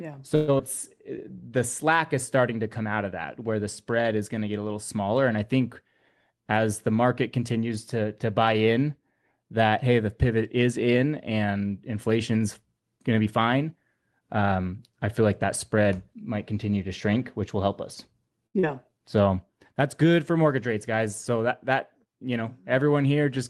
Yeah. So it's the slack is starting to come out of that where the spread is going to get a little smaller and I think as the market continues to to buy in that hey the pivot is in and inflation's going to be fine. Um, I feel like that spread might continue to shrink, which will help us. Yeah. So that's good for mortgage rates, guys. So that, that, you know, everyone here just